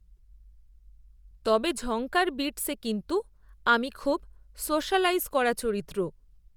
তবে ঝঙ্কার বিটসএ কিন্তু, আমি খুব, সোশালাইজ করা চরিত্র